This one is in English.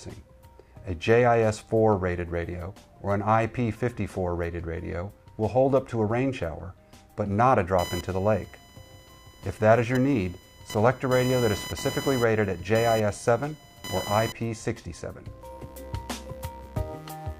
A JIS-4 rated radio or an IP54 rated radio will hold up to a rain shower, but not a drop into the lake. If that is your need, Select a radio that is specifically rated at JIS 7 or IP67.